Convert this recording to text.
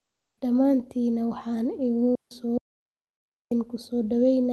Dhammaantiin idin ku soo dhoweeyey